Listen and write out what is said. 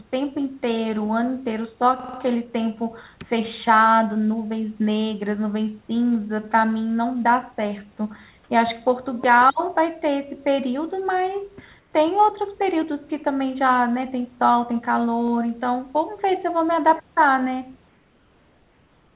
tempo inteiro, o ano inteiro, só aquele tempo fechado, nuvens negras, nuvens cinza, para mim não dá certo. E acho que Portugal vai ter esse período, mas tem outros períodos que também já, né, tem sol, tem calor. Então, vamos ver se eu vou me adaptar, né?